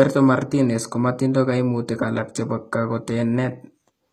Martinez komatindoo kaimutik alak chebo kakooteneet